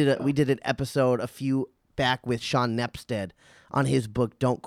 did a, we did an episode a few back with Sean Nepstead on his book "Don't